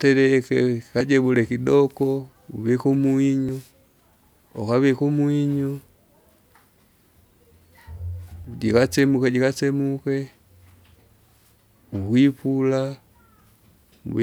ukatereke kajewule kidoko, uvika umwinyo, ukavika umwinyo jikachemuke jikachemuke, uwipila,